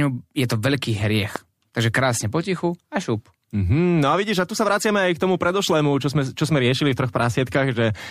ňu je to veľký hriech. Takže krásne potichu a šup. Mm-hmm, no a vidíš, a tu sa vraciame aj k tomu predošlému, čo sme, čo sme riešili v troch prasietkách, že,